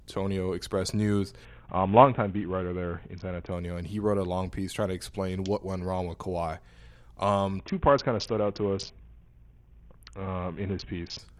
Antonio Express News, um, longtime beat writer there in San Antonio, and he wrote a long piece trying to explain what went wrong with Kawhi. Um, two parts kind of stood out to us um, in his piece.